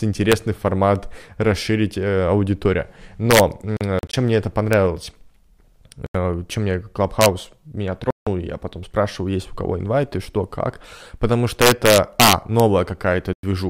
интересный формат расширить э, аудиторию. Но э, чем мне это понравилось? Э, чем мне Clubhouse меня тронул, я потом спрашивал, есть у кого инвайты, что, как, потому что это, а, новая какая-то движуха,